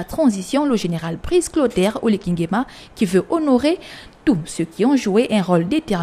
transition, le général Brice Clotaire Olekingema, qui veut honorer tous ceux qui ont joué un rôle déterminant